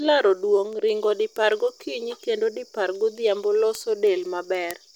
laro duong' ringo dipar gokinyi kendo dipar godhiambo loso del maber